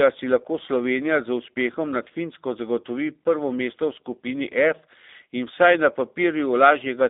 si lahko Slovenija z uspehom nad Finsko zagotovi prvo mesto v skupini F in vsaj na papirju lažjega